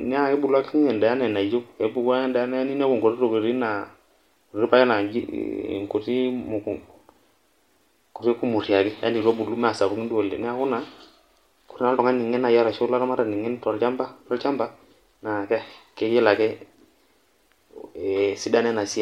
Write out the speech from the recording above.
naa kebulu ake siininye endaa enaa enayieu ,kebulu ake ninepu nkuti tokiting naa meesapukini duo oleng. neeku naa ore naji olaramatani ngen tolchampa naa keyiolo ake esidano ena siai